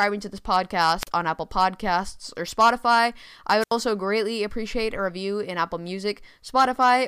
to this podcast on Apple Podcasts or Spotify. I would also greatly appreciate a review in Apple Music, Spotify,